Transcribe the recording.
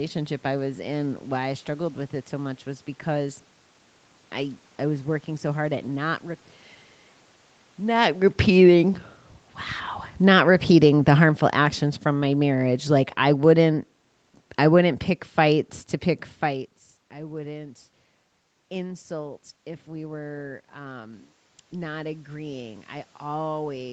relationship I was in, why I struggled with it so much was because I I was working so hard at not re- not repeating wow, not repeating the harmful actions from my marriage. Like I wouldn't I wouldn't pick fights to pick fights. I wouldn't insult if we were um not agreeing. I always